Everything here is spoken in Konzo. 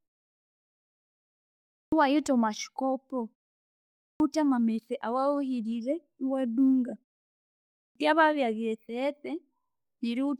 iwayutha omwakikopo, iwutha mwamaghtse owahuhirire, iwandunga bikibya babiribya bighetseyetse neryo iwutha